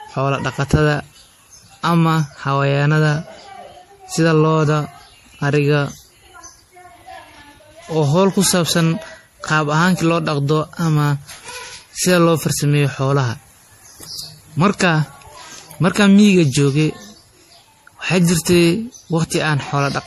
xola daqataada ama xayawanadha sitha lodha ariga oo hol kusabsan qab ahanki lo daqdo ama marka miga joge waxaa jirte waqti an xola